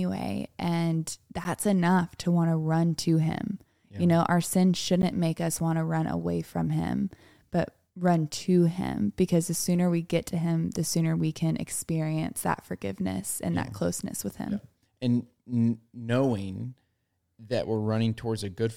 anyway. And that's enough to want to run to him. Yeah. You know, our sin shouldn't make us want to run away from him, but run to him because the sooner we get to him, the sooner we can experience that forgiveness and yeah. that closeness with him. Yeah. And n- knowing that we're running towards a good